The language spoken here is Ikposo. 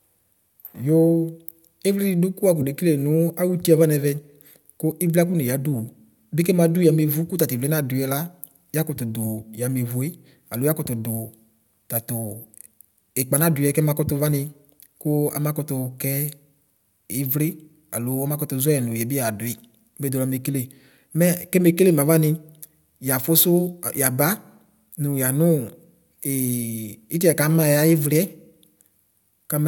Yoo ivli di du ku wuafonekele nu awutieava nɛvɛ ku luliɛ akoneyəduwu. Bi kɛmadu yamevu ku tativkiɛ naduyɛ la yakutu duu yameyue alo yakatudu tatu ikpa naduye kema kutu yani, ku ama kutu ke ivli alo ama kutuʒɔyɛ nu yɛbi yadui, mɛdulamekele. Mɛ keme kele mawani? Yasufu yaba nu yanu itie kamayɛ ayivliɛ kame